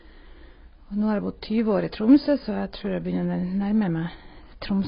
Og nå har jeg bodd tyve år i Tromsø, så jeg tror jeg begynner å n nærme meg